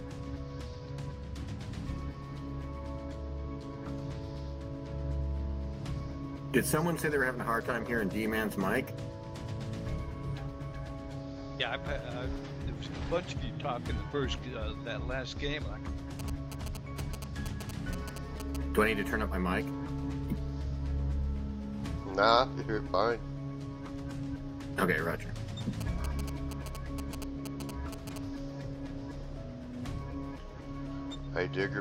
Did someone say they were having a hard time hearing D-Man's mic? Yeah, I, uh, there was a bunch of you talking the first uh, that last game. I... Do I need to turn up my mic? Nah, you hear fine. Okay, Roger. Hey, digger,